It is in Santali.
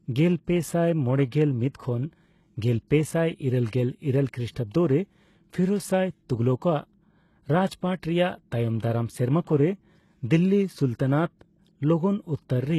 ᱜᱮᱞᱯᱮᱥᱟᱭ ᱢᱚᱲᱮᱜᱮᱞ ᱢᱤᱛ ᱠᱷᱚᱱ ᱜᱮᱞᱯᱮᱥᱟᱭ ᱤᱨᱟᱹᱞᱜᱮᱞ ᱤᱨᱟᱹᱞ ᱠᱨᱤᱥᱴᱟᱵᱫᱚ ᱨᱮ ᱯᱷᱤᱨᱳᱡ ᱥᱟᱦᱚ ᱛᱩᱜᱷᱞᱚᱠᱟᱜ ᱨᱟᱡᱯᱟᱴ ᱨᱮᱭᱟᱜ ᱛᱟᱭᱚᱢᱫᱟᱨᱟᱢ ᱥᱮᱨᱢᱟ ᱠᱚᱨᱮ ᱫᱤᱞᱞᱤ ᱥᱟᱞᱛᱟᱱᱟᱛ ᱞᱚᱜᱚᱱ ᱩᱛᱛᱚᱨ